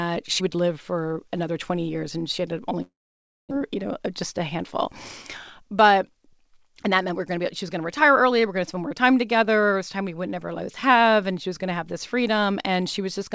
that she would live for another 20 years and she ended up only for you know just a handful but and that meant we are going to be she was going to retire early we're going to spend more time together it was time we would never always have and she was going to have this freedom and she was just